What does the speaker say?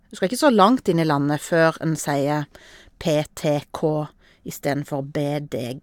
Du skal ikke så langt inn i landet før en sier p, t, k, istedenfor b, d,